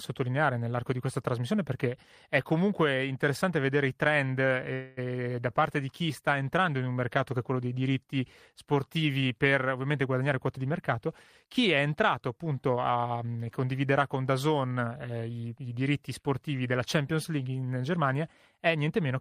sottolineare nell'arco di questa trasmissione, perché è comunque interessante vedere i trend eh, da parte di chi sta entrando in un mercato che è quello dei diritti sportivi per ovviamente guadagnare quote di mercato, chi è entrato appunto a, mh, mm, condividerà con Dazon eh, i, i, diritti sportivi della Champions League in Germania è niente meno